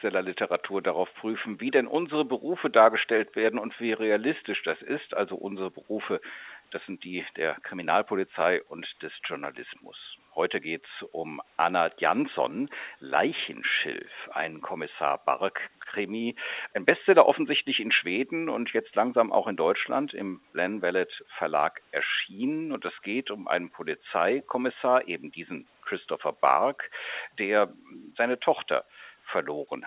Bestsellerliteratur darauf prüfen, wie denn unsere Berufe dargestellt werden und wie realistisch das ist, also unsere Berufe das sind die der Kriminalpolizei und des Journalismus. Heute geht es um Anna Jansson, Leichenschilf, ein Kommissar Bark-Krimi. Ein Bestseller offensichtlich in Schweden und jetzt langsam auch in Deutschland im Glenn Verlag erschienen. Und es geht um einen Polizeikommissar, eben diesen Christopher Bark, der seine Tochter verloren